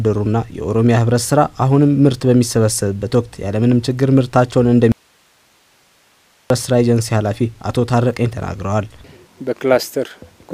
አደሩና የኦሮሚያ ህብረት ስራ አሁንም ምርት በሚሰበሰብበት ወቅት ያለምንም ችግር ምርታቸውን ህብረት ስራ ኤጀንሲ ኃላፊ አቶ ታረቀኝ ተናግረዋል። በክላስተር